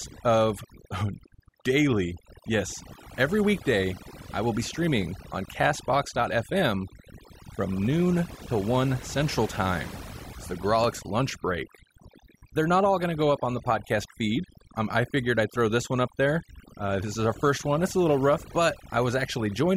of oh, daily, yes, every weekday, I will be streaming on castbox.fm from noon till 1 Central Time. It's the Grawlix lunch break. They're not all going to go up on the podcast feed. Um, I figured I'd throw this one up there. Uh, this is our first one. It's a little rough, but I was actually joined